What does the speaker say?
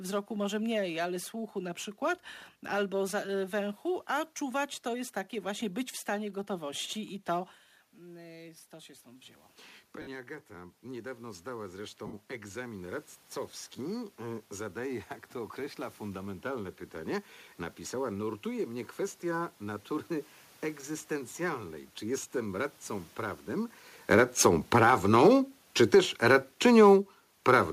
wzroku może mniej, ale słuchu na przykład, albo e, węchu, a czuwać to jest takie właśnie być w stanie gotowości i to, mm, e, to się stąd wzięło. Pani Agata niedawno zdała zresztą egzamin radcowski, e, zadaje, jak to określa, fundamentalne pytanie. Napisała, nurtuje mnie kwestia natury egzystencjalnej. Czy jestem radcą prawnym, radcą prawną, czy też radczynią prawną.